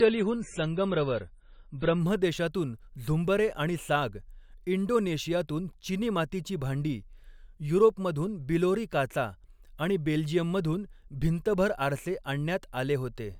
इटलीहून संगमरवर, ब्रह्मदेशातून झुंबरे आणि साग, इंडोनेशियातून चिनीमातीची भांडी, युरोपमधून बिलोरी काचा आणि बेल्जियममधून भिंतभर आरसे आणण्यात आले होते.